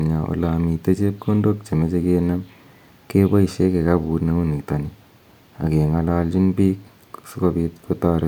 ola mitei chepkondok che mache kenem kepaishe kikaput ne u nitani ak keng'alalchin piik sikopit kotaret